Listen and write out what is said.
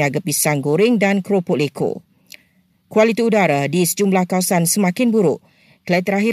peniaga pisang goreng dan keropok leko. Kualiti udara di sejumlah kawasan semakin buruk. Kelai terakhir